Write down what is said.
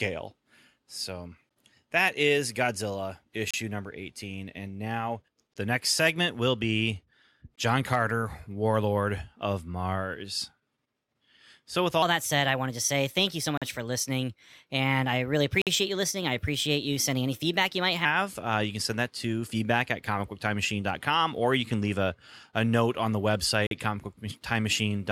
scale. So that is Godzilla issue number 18. And now the next segment will be John Carter, Warlord of Mars. So, with all that said, I want to just say thank you so much for listening. And I really appreciate you listening. I appreciate you sending any feedback you might have. Uh, you can send that to feedback at comicbooktimemachine.com, or you can leave a, a note on the website, comicbooktimemachine.com,